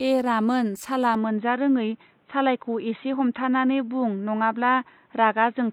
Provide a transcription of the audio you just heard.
ऐ रामोन साला मोनजा रोङै सालाइखौ इसे हमथानानै बुं नङाब्ला! रागा